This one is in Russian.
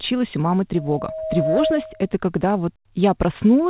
включилась у мамы тревога. Тревожность — это когда вот я проснулась,